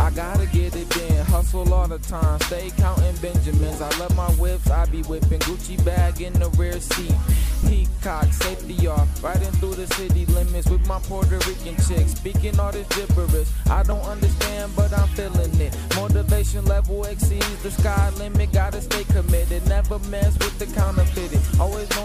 I gotta get it in. Hustle all the time, stay counting Benjamins. I love my whips, I be whipping Gucci bag in the rear seat. Peacock, safety off, riding through the city limits with my Puerto Rican chicks Speaking all this gibberish, I don't understand, but I'm feeling it. Motivation level exceeds the sky limit, gotta stay committed. Never mess with the counterfeit.